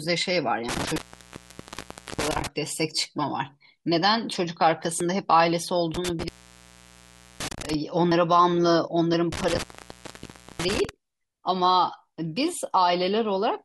şey var yani destek çıkma var. Neden? Çocuk arkasında hep ailesi olduğunu e, onlara bağımlı, onların Ama biz aileler olarak